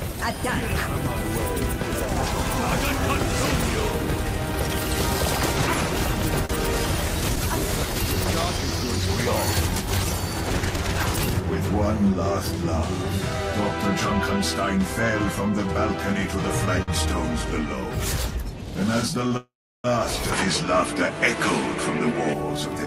one last laugh, Dr. Junkenstein fell from the balcony to the flagstones below. And as the last of his laughter echoed from the walls of the